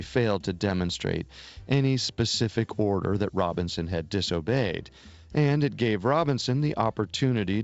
failed to demonstrate any specific order that Robinson had disobeyed, and it gave Robinson the opportunity